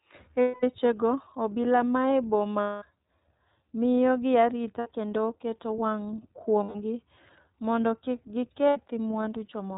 seche go obila mae boma miyo gi arita kendo oketo wang' kuom gi modo kik gikethi mwandu